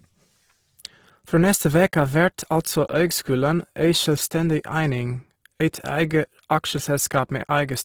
Frå neste veke av vert altså høgskulen ei sjølvstendig eining, eit eige aksjeselskap med eige